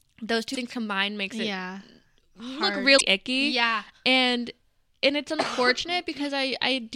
those two things combined makes it yeah. look really icky. Yeah. And and it's unfortunate because I I